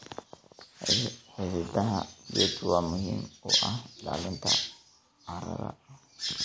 Xididada geedku waa muhiim u ah ilaalinta carrada.